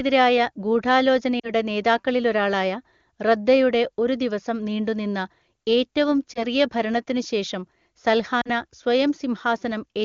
ഗൂഢാലോചനയുടെ നേതാക്കളിലൊരാളായ റദ്ദയുടെ ഒരു ദിവസം നീണ്ടുനിന്ന, ഏറ്റവും ചെറിയ ഭരണത്തിനുശേഷം സൽഹാന സ്വയം സിംഹാസനം